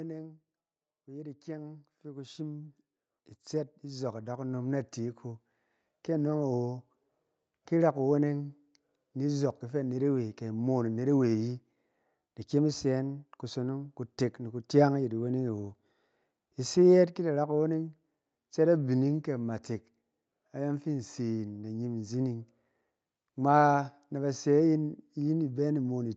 ku yet ikyɛng fɛ ba shim itsɛd izɔk adakunom n ate ko, kɛ anɔng awo ki ina kuwenneng ni izɔk ifɛ anet awe ke imoon a net awe ayi ida kyem isɛ yin kusonong kutek ni kutyang ayit iweneng e awo. Ise yɛɛt, ki ida ra kuweneng, tsɛd abining ke amatek ayɔng fi nse yin da nyim inzining. Ngma naba sɛ yin, yin bɛ yin imoon